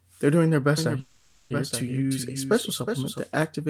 They're doing their best out here to use a special supplement that activates